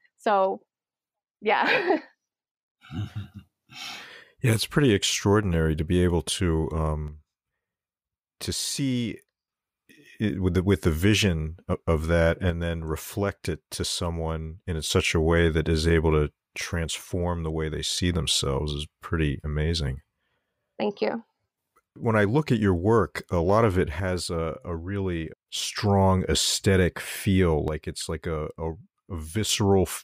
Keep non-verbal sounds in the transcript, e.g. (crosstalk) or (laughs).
so yeah (laughs) (laughs) yeah it's pretty extraordinary to be able to um to see with the, with the vision of, of that and then reflect it to someone in such a way that is able to transform the way they see themselves is pretty amazing. Thank you. When I look at your work, a lot of it has a, a really strong aesthetic feel, like it's like a, a, a visceral,